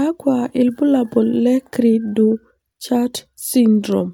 Kakwa ibulabul le cri du chat syndrome?